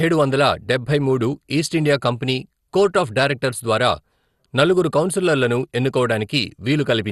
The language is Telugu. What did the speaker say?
వందల డబ్బై మూడు East India company court of directors ద్వారా నలుగురు కౌన్సిలర్లను ఎన్నుకోవడానికి వీలు